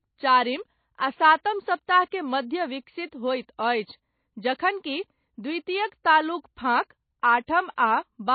चारिम आ सातम सप्ताह के मध्य विकसित होइत अछि जखनकि द्वितीयक तालुक फाँक आठम आ